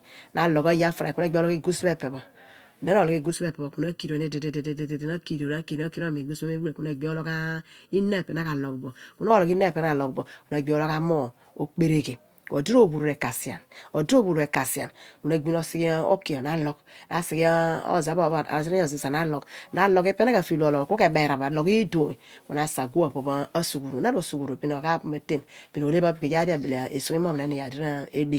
na logh ayo afaray ku na agbi ologh egusi pho epe pho na ro logh equsi pho epe pho ku na akirion idi di di di di na karion akarion akirion na ro miin meh equsi pho meh wila ku na agbi ologh innah ipe na ka logh ku na agbi ologh amum okperegh ku odi rophal rekinsia ku na gbi osiqhe ukio na logh na sique rinya oziza na logh na logh ipe na ka feel pho ologh pho ka ke beran bo nyina na logh idoonyi ku sa guugh pho opo pho asughuron na ro sughuron bin oqhagh pho po ma ten bin oleh ku iyaar di ebile esuqua bin imoghmun enon iyaar di ebile rediqhi.